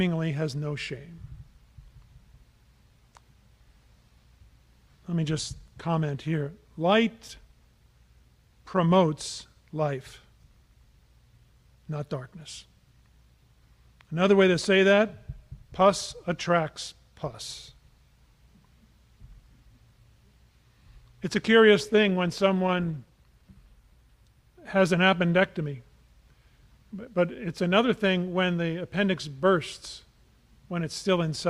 seemingly has no shame. Let me just comment here. Light promotes life, not darkness. Another way to say that pus attracts pus. It's a curious thing when someone has an appendectomy, but it's another thing when the appendix bursts when it's still